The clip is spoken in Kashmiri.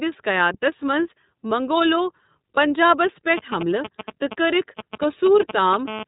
سندِس قیادتس منٛز، منگولو پنجابس پٮ۪ٹھ حَملہٕ ،تہٕ كرٕكھ قصوٗر تام